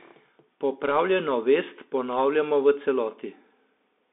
Popravljeno vest ponavljamo v celoti.